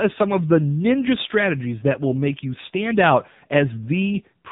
as some of the ninja strategies that will make you stand out as the